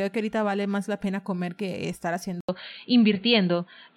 que ahorita vale más la pena comer que estar haciendo, invirtiendo